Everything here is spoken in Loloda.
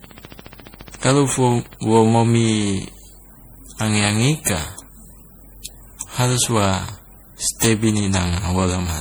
kalu fo wo momi ange ange ika harus wa si tebini nanga wola ma